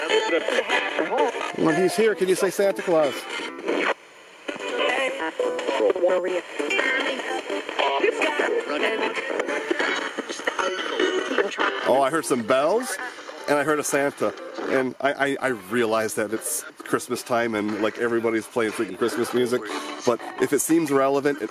When he's here, can you say Santa Claus? Oh, I heard some bells, and I heard a Santa. And I, I, I realize that it's Christmas time and like everybody's playing freaking Christmas music, but if it seems relevant, it